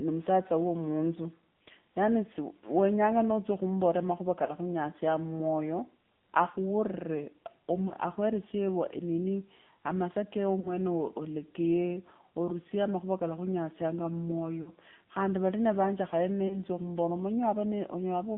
musatsa wuuwo muunzu, yaani si wenyanga notsya khumboora makhuva kalakhunyasyanga mumoyo akhure, umu akhuvesye nini amasaa keuwo omwene olekee orusye amakhuva kalakhunyasyanga mumoyo, khandi valina vanje khaye nenzya khumbere omanye onyela khuva